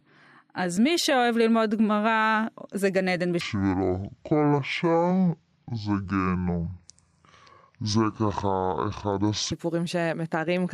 אז מי שאוהב ללמוד גמרא, זה גן עדן בשבילו. כל השאר זה גיהנום. זה ככה אחד הסיפורים שמתארים